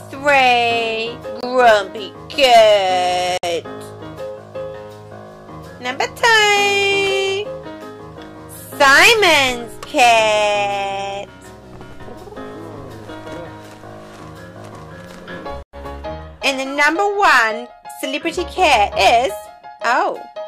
three, Grumpy Cat. Number two, Simon's Cat. And the number one celebrity cat is, oh,